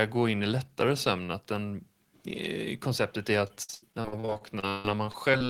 gå in i lättare sömn. Att den, konceptet är att när man vaknar, när man själv